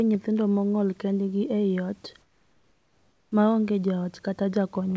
nyithindo mong'ol kendgi ei ot ma onge jaot kata jakony